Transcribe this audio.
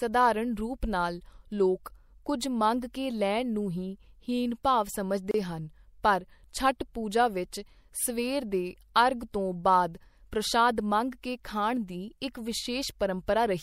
ਸਧਾਰਣ ਰੂਪ ਨਾਲ ਲੋਕ ਕੁਝ ਮੰਗ ਕੇ ਲੈਣ ਨੂੰ ਹੀ ਹੀਣ ਭਾਵ ਸਮਝਦੇ ਹਨ ਪਰ ਛਠ ਪੂਜਾ ਵਿੱਚ ਸਵੇਰ ਦੇ ਅਰਘ ਤੋਂ ਬਾਅਦ ਪ੍ਰਸ਼ਾਦ ਮੰਗ ਕੇ ਖਾਣ ਦੀ ਇੱਕ ਵਿਸ਼ੇਸ਼ ਪ੍ਰੰਪਰਾ